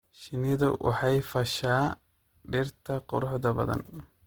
Shinnidu waxay fasha dhirta quruxda badan.